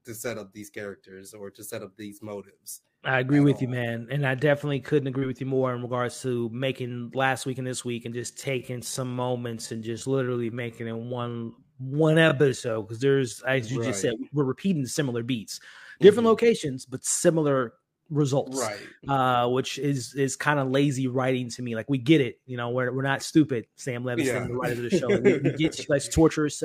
to set up these characters or to set up these motives. I agree with you, man. And I definitely couldn't agree with you more in regards to making last week and this week and just taking some moments and just literally making it one one episode. Cause there's as you right. just said, we're repeating similar beats, different mm-hmm. locations, but similar results. Right. Uh, which is is kind of lazy writing to me. Like we get it, you know, we're, we're not stupid, Sam Levinson, yeah. the writer of the show. we, we get she likes to torture herself.